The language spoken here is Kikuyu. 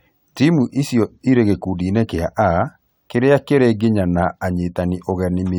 Timu icio irĩ gĩkundiinĩ kia A, kĩrĩa kĩrĩ nginya na anyitani ũgeni